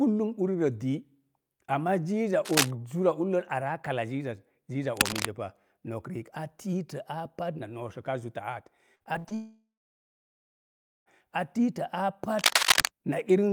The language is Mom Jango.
luullum urirə dii. Amma ziiza og zura ullol yetta ona pa, og zura ullol ziiza ona pa pu luulum uri rə dii. Amma ziiza og zura ullol araa kak ziizaz, ziiza oomizzə pa, no̱k riik a tiitə aa pat na noosuka zuta aat, a tiitə a tiitə aa pat na irim